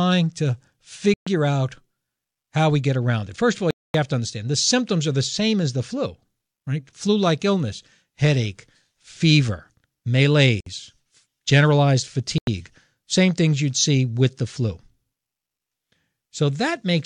trying to figure out how we get around it. First of all, you have to understand the symptoms are the same as the flu, right? Flu like illness, headache, fever, malaise, generalized fatigue, same things you'd see with the flu. So that makes